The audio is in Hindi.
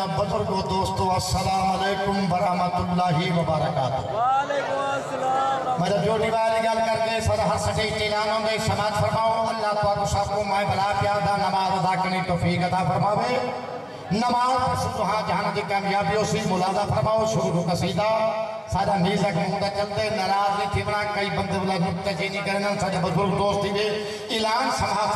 बुजुर्गो दोस्तों असलकुम वरहमतुल्ला वबारक मेरा जोड़ी वाली गल करके सर हर सटे चेलानों में समाज फरमाओ अल्लाह तो सबको मैं भला प्यार नमाज अदा करने तोफीक अदा फरमावे नमाज सुहा जहान की कामयाबी उसी मुलादा फरमाओ शुरू कसीदा सारा मीर रख मुंह चलते नाराज नहीं थी बना कई बंदे बुला नुकता जी नहीं करना सारे बुजुर्ग दोस्त ही ऐलान समाज